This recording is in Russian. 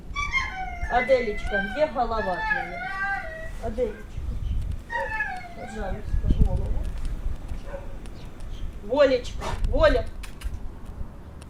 Аделечка, где голова твоя? Аделечка, пожалуйста, голову. Волечка, Воля.